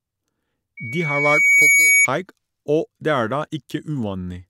De har vært på båthaik, og det er da ikke uvanlig.